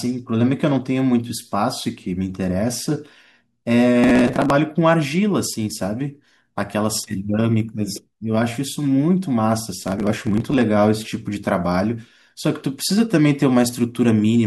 assim. O problema é que eu não tenho muito espaço e que me interessa. é, trabalho com argila, assim, sabe? Aquelas cerâmicas. Eu acho isso muito massa, sabe? Eu acho muito legal esse tipo de trabalho. Só que tu precisa também ter uma estrutura mínima